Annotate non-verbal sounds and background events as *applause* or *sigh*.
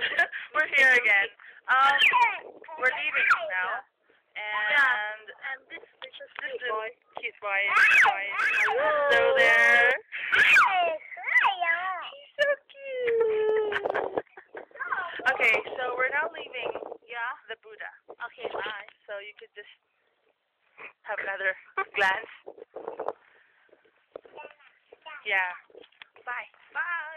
*laughs* *laughs* we're here again. Um, we're leaving now. And, and this, this is this boy. Cute boy. Hello. Hello there. He's so cute. *laughs* okay, so we're now leaving. Yeah. The Buddha. Okay. Bye. So you could just have another glance. Yeah. Bye. Bye.